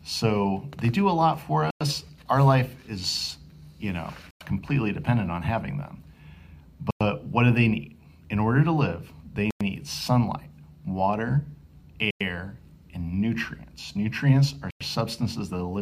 So they do a lot for us. Our life is, you know, completely dependent on having them. But what do they need? In order to live, they need sunlight, water, air, and nutrients. Nutrients are substances that a